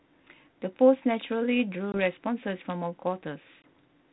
the post naturally drew responses from all quarters